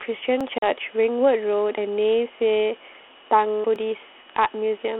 Christian Church Ringwood Road and Nei Xue Tang Buddhist Art Museum